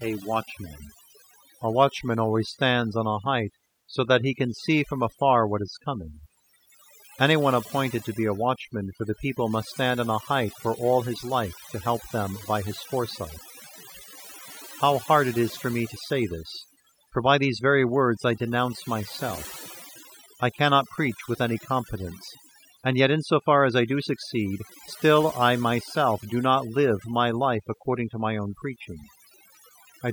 a watchman. A watchman always stands on a height so that he can see from afar what is coming. Anyone appointed to be a watchman for the people must stand on a height for all his life to help them by his foresight. How hard it is for me to say this, for by these very words I denounce myself. I cannot preach with any competence. And yet, in so far as I do succeed, still I myself do not live my life according to my own preaching. I